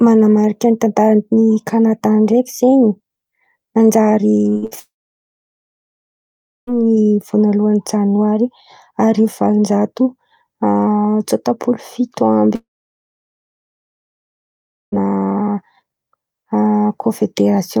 Mahakasiky Kanadà, Kanadà io baka malaza tanàna malaza. Avô irô zen̈y anisany tan̈àna aroe zen̈y fivolan̈a amin-drô ao. Franse ndreky Angile